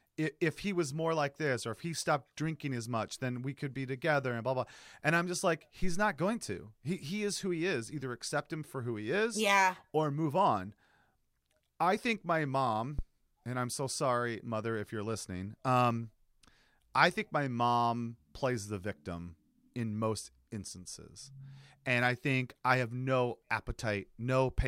if he was more like this or if he stopped drinking as much then we could be together and blah blah and i'm just like he's not going to he, he is who he is either accept him for who he is yeah or move on i think my mom and i'm so sorry mother if you're listening um i think my mom plays the victim in most instances and i think i have no appetite no